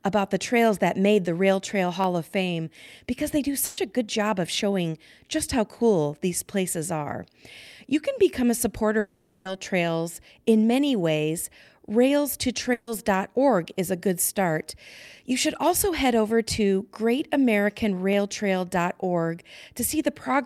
about the trails that made the Rail Trail Hall of Fame because they do such a good job of showing just how cool these places are. You can become a supporter rail trails in many ways. Railstotrails.org is a good start. You should also head over to greatamericanrailtrail.org to see the progress